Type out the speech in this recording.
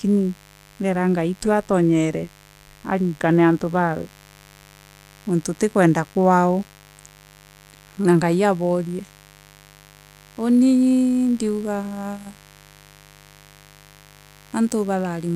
lakini imbira ngaitu atoonyera arikane antu baawe niuntu ti kwenda kwao na ngai aboorie uuni ndiugu antu batharimwe